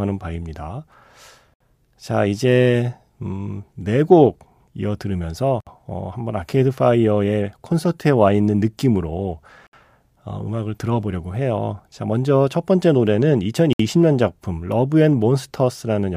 바입니다. 자, 이제 음, 네 곡 이어 들으면서 어, 한번 아케이드 파이어의 콘서트에 와 있는 느낌으로 어, 음악을 들어보려고 해요. 자, 먼저 첫 번째 노래는 2020년 작품 러브 앤 몬스터스라는